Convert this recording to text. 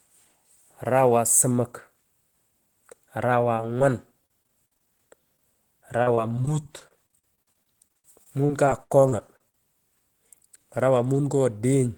arawa somok arawa angwan arawa mut mut nga akonga arawa mut nga odeny